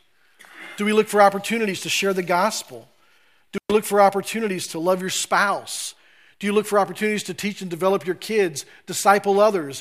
Do we look for opportunities to share the gospel? Do look for opportunities to love your spouse? Do you look for opportunities to teach and develop your kids, disciple others,